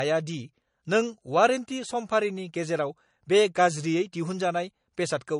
हाया दि नों वारेन्टी समफारिनि गेजेराव बे गाज्रियै दिहुनजानाय बेसादखौ